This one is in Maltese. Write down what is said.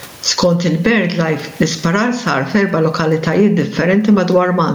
Skont il-Birdlife, l-isparar sar f'erba' lokalitajiet differenti madwar